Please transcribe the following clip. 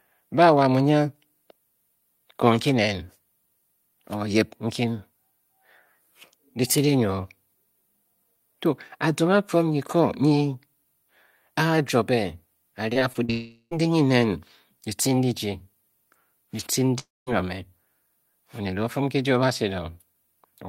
ba wo a mu nya? Ko nki nen or yip nkin ditce dinwa o azong akwob nyi ko nyi a a juobe, a ruu a fu ndi nyin nen ditce ndi jyi, ditce nwa me, oned o o fum kijii o ba sed o,